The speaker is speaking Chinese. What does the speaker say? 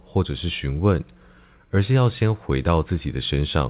或者是询问，而是要先回到自己的身上，